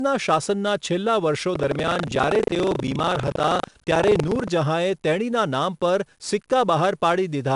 શાસનના છેલ્લા વર્ષો દરમિયાન જ્યારે તેઓ બીમાર હતા, ત્યારે નૂરજહાંએ તેણીના નામ પર સિક્કા બહાર પાડી દીધા